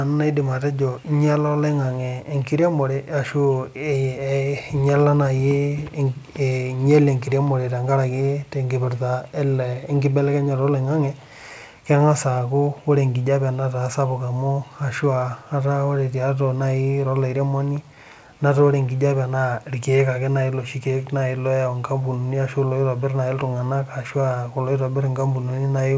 nanu naidim atejo einyiala oloing'ang'e enkiremore ashuu einyiala naii ainyel enkiremore teenkaraki nenkipirta enkibelekenyata oloing'ang'e keng'asa aaaku ore enkijape nataa sapuk amuu ashuu ataa ore tiatua nayii olairemoni nataa ore enkijapee naa irkiyek nayii iloshi kiek nayii loyau inkampunini arashu ilaitobir iltung'anak arashu ilaitobir inkampunini oo